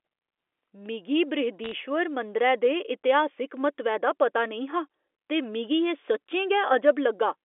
मिगी बृहदीश्वर मंदरै दे इतिहासिक म्हत्तवै दा पता नेईं हा ते मिगी एह् सच्चें गै अजब लग्गा।